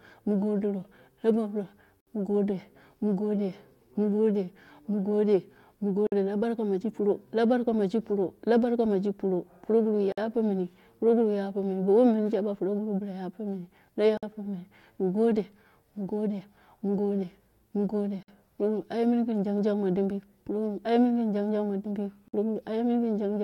mu gode mu gode, mu gode, mu gode, ma gode la barka ma ji pro, la barka maji pro, lu barka ma ji pro, proguru yape mini, proguru yelpe mini, bo wom min jaba proguru bila yape mini bila yape mini, mu gode, mu gode mu gode, mu gode. Proguru aye mini gin jung jang mu dimbiyik, pro guru aye mini gɨn jung jung ma diumbiyik, proguru aye mini yin jang